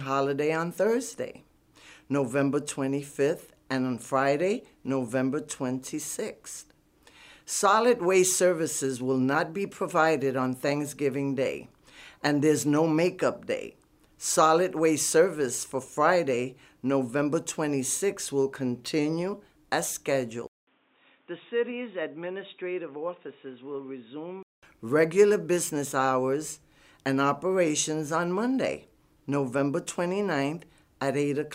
holiday on Thursday, November 25th, and on Friday, November 26th. Solid waste services will not be provided on Thanksgiving Day, and there's no makeup day. Solid waste service for Friday, November 26, will continue as scheduled. The city's administrative offices will resume regular business hours and operations on Monday, November 29th at 8